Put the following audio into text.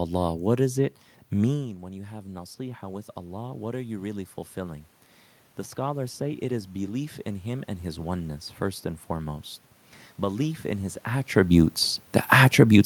Allah? What does it mean when you have nasihah with Allah? What are you really fulfilling? The scholars say it is belief in Him and His oneness, first and foremost. Belief in His attributes, the attributes